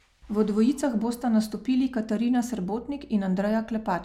V dvojicah bosta nastopili Katarina Srebotnik in Andreja Klepač.